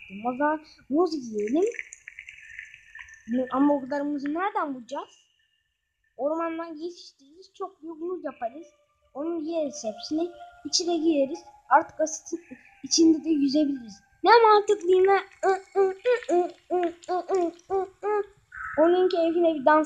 madde. O zaman muz yiyelim. Ama o kadar muzu nereden bulacağız? Ormandan yetiştiririz. Çok büyük muz yaparız. Onu yeriz hepsini. İçine gireriz. Artık asitin içinde de yüzebiliriz. Ne mantıklıyım ben. Onun keyfine bir dans